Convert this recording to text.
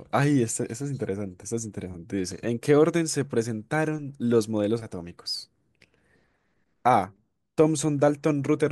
Ay, esta, esta es interesante, esta es interesante. Dice, ¿en qué orden se presentaron los modelos atómicos? A. Thomson Dalton Rutherford